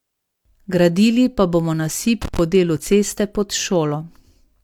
Gradili pa bomo nasip po delu ceste pod šolo.